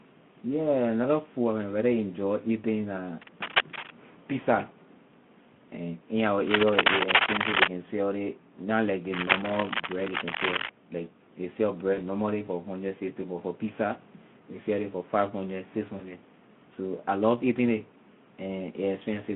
Yeah another food I can really enjoy eating la pizza and in our area a expensive ley can sell it not like the normal bread ley can sell like ley sell bread normally for hundred fifty but for pizza ley sell it for five hundred six hundred so I love eating it and a expensive